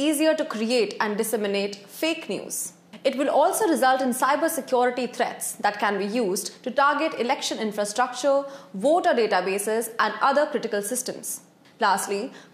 easier to create and disseminate fake news. It will also result in cybersecurity threats that can be used to target election infrastructure, voter databases, and other critical systems. Lastly,